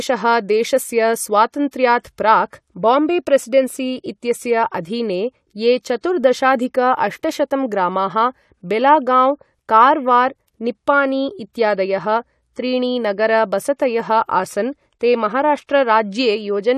देशस्य स्वातन्त्र्यात् प्राक्, बोम्बे प्रेसिडेन्सी इत्यस्य अधीने ये चतुर्दशाधिक अष्टशतं ग्रामाः, बेलागाँव्, कारवार्, निप्पानी इत्यादयः, त्रीणि नगर बसतयः, आसन्, ते महाराष्ट्र राज्ये